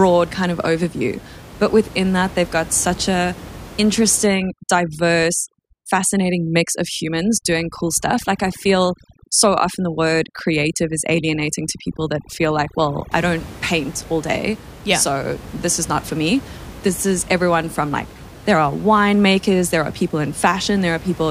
broad kind of overview. But within that, they've got such a interesting, diverse, fascinating mix of humans doing cool stuff. Like I feel so often the word creative is alienating to people that feel like, well, I don't paint all day. Yeah. So this is not for me. This is everyone from like, there are winemakers, there are people in fashion, there are people